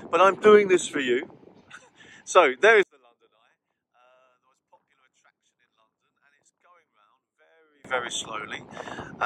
But I'm doing this for you. So there is the London Eye, uh, the most popular attraction in London, and it's going round very, very slowly.